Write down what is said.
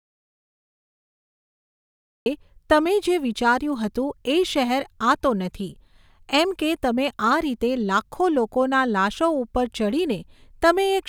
કે તમે જે વિચાર્યું હતું એ શહેર આ તો નથી એમ કે તમે આ રીતે લાખો લોકોની લાશો ઉપર ચઢીને તમે એક